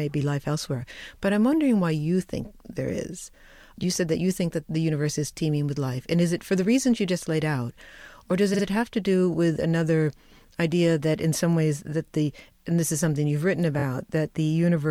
be life elsewhere. But I'm wondering why you think there is. You said that you think that the universe is teeming with life. And is it for the reasons you just laid out, or does it have to do with another? idea that in some ways that the and this is something you've written about that the universe